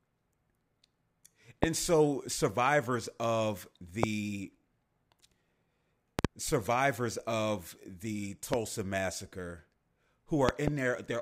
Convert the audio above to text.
And so survivors of the survivors of the Tulsa massacre who are in there, they're